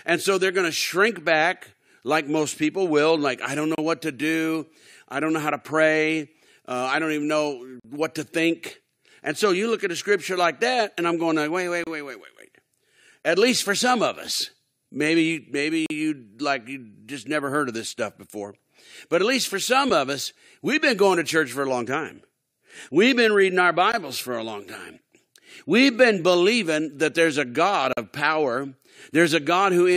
And so they're going to shrink back, like most people will, like, I don't know what to do. I don't know how to pray. Uh, I don't even know what to think. And so you look at a scripture like that, and I'm going, like, wait, wait, wait, wait, wait, wait. At least for some of us. Maybe, maybe you like you just never heard of this stuff before. But at least for some of us, we've been going to church for a long time. We've been reading our Bibles for a long time. We've been believing that there's a God of power, there's a God who